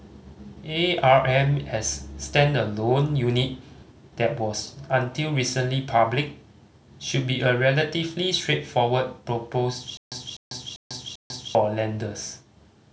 A R M as standalone unit that was until recently public should be a relatively straightforward for lenders